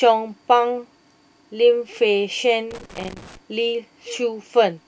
Chong Pang Lim Fei Shen and Lee Shu Fen